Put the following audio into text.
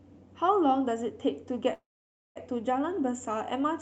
how long does it take to get to Jalan Besar M R